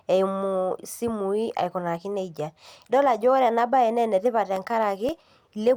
eimu simui aikunaki nejia, idol ajo ore enabae na enetipat tenkaraki